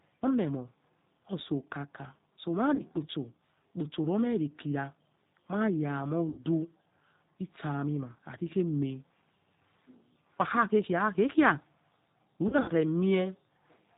olemon oso kaka mai kposo, okposo ni me ọ kira ldai ya mo uda isa minia khari khemay ak hoghekhai-khai, luranemea